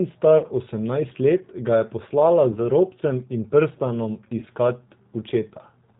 star osemnajst let, ga je poslala z robcem in prstanom iskat očeta.